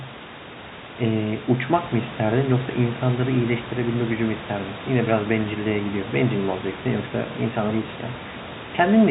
Ee, uçmak mı isterdin yoksa insanları iyileştirebilme gücü mü isterdin? Yine biraz bencilliğe gidiyor. Bencil mi olacaksın yoksa insanları yetiş yani. Kendini de